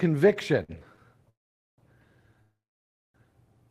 conviction,